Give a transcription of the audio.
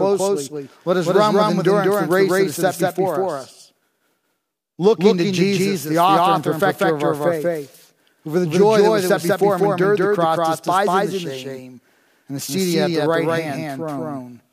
closely. Let us run with endurance the race that is set before us, looking to Jesus, the author and perfecter of our faith, who for the joy that was set before him endured the cross, despising the shame, and is seated at the right hand throne